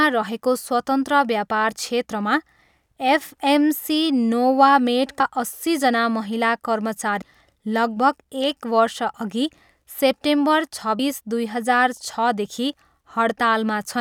रहेको स्वतन्त्र व्यापार क्षेत्रमा, एफएमसी नोवामेडका अस्सीजना महिला कर्मचारी लगभग एक वर्षअघि, सेप्टेम्बर छब्बिस, दुई हजार छदेखि हडतालमा